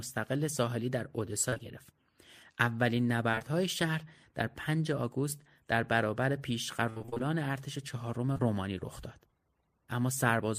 مستقل ساحلی در اودسا گرفت. اولین نبردهای شهر در 5 آگوست در برابر پیش قراولان ارتش چهارم رومانی رخ داد. اما سربازای